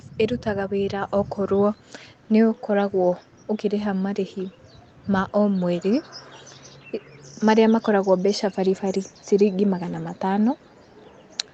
ĩrutaga wĩra okorwo nĩ ũkoragwo ũkĩ rĩha marĩhi ma omweri, marĩa makoragwo mbeca baribari ciringi magana matano.